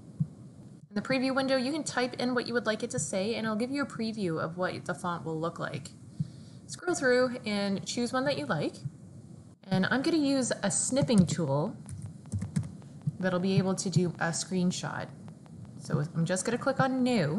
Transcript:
In the preview window, you can type in what you would like it to say and it'll give you a preview of what the font will look like. Scroll through and choose one that you like. And I'm going to use a snipping tool that'll be able to do a screenshot. So I'm just going to click on new